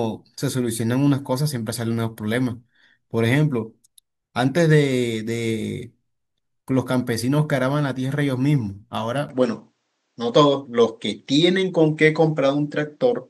se solucionan unas cosas, siempre salen nuevos problemas. Por ejemplo, antes de, los campesinos que araban la tierra ellos mismos. Ahora, bueno, no todos, los que tienen con qué comprar un tractor,